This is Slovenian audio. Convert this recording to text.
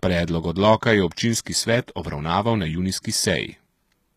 Predlog odloka je občinski svet obravnaval na junijski seji.